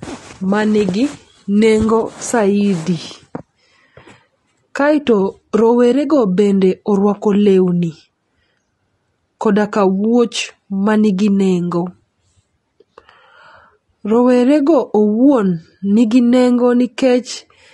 ma nigi nengo saidi. Kaeto rowere go bende orwako lewni koda ka wuoch manigi nengo. Rowere go owuon nigi nengo nikech